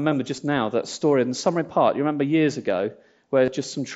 remember just now that story in the Saumarez Park. You remember years ago where just some